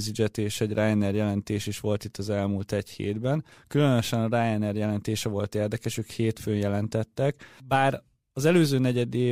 EasyJet és egy Ryanair jelentés is volt itt az elmúlt egy hétben. Különösen a Ryanair jelentése volt érdekes, ők hétfőn jelentettek. Bár az előző negyedéves